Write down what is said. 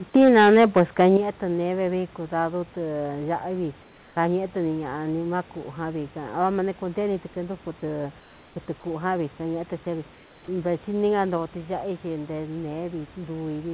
Diina né é pues kañēꞌé tɨ nēé vevií kudadú tɨ ñaꞌ í vi kañēꞌé tɨ ni ñaꞌa nimá kuꞌu ján vi vá ma né kuntée ni tɨkɨntúku tɨ kɨtɨ kuꞌū ján vi ka ñēꞌé ta xíá vi vati ní ngantoo tɨ caꞌa i xi nte nēé vi ntuu ivi